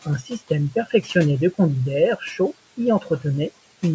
un système perfectionné de conduits d’air chaud y entretenait une